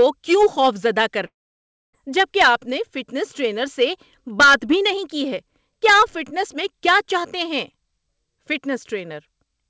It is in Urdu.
کو کیوں خوفزدہ کر جب کہ آپ نے فٹنس ٹرینر سے بات بھی نہیں کی ہے کہ آپ فٹنس میں کیا چاہتے ہیں؟ (فٹنس ٹرینر)